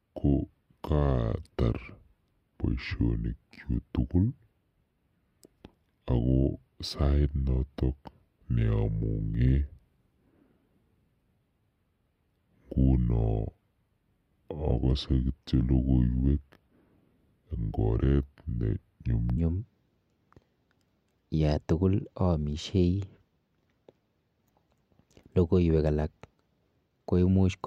ko katar boishonik chu tugul ako sainoto ne amung'e nguno akose kityo lokoiwek eng' oret ne nyumnyum ye tugul aomishei lokoiwek alak ko imuch